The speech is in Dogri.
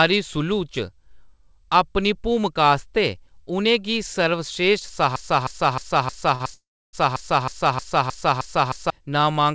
सुलू च अपनी भूमका आस्तै उ`नेंगी सर्वस्रेश्ठ सहायक नामांकत